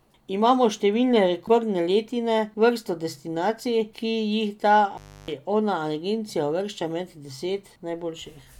Imamo številne rekordne letine, vrsto destinacij, ki jih ta ona agencija uvršča med deset najboljših.